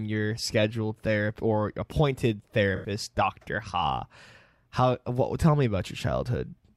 your scheduled therapist or appointed therapist, Doctor Ha. How? What? Tell me about your childhood.